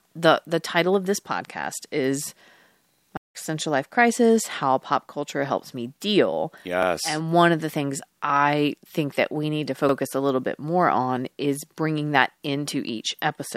the the title of this podcast is existential life crisis, how pop culture helps me deal. Yes. And one of the things I think that we need to focus a little bit more on is bringing that into each episode,